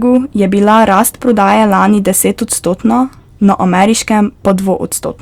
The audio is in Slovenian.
je bila rast prodaje lani desetodstotna, na ameriškem pa dvoodstotna.